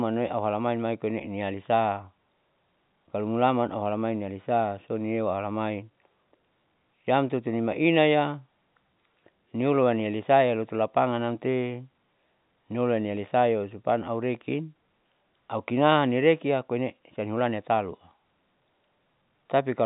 auhalamain mai koene nialisa kalo mulaman auhalamain nialisa soeneo alamai siam tutunima inaya niulu anialisa lutulapangan namte niulu anialisaya usupan aureki au kinahan yareki yakoene'e siahulaninasalo tapi kalo